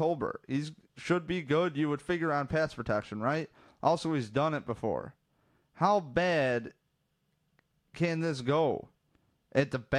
Tolbert. He should be good. You would figure on pass protection, right? Also, he's done it before. How bad can this go at the